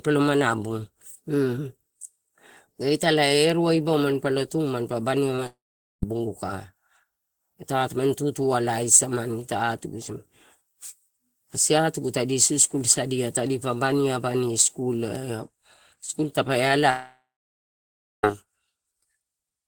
mampa lo manabu lago ita erua ibao mampa lo tu lago manpa baniabanima buka. Ita tani tutu alai samani ita atugu isigu kasi atugu tadi susukul sadia tadipa baniabani skul. Skul tape ala